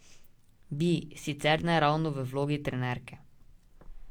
Bi, sicer ne ravno v vlogi trenerke.